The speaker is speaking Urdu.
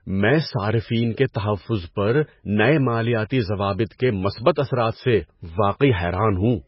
میں صارفین کے تحفظ پر نئے مالیاتی ضوابط کے مثبت اثرات سے واقعی حیران ہوں۔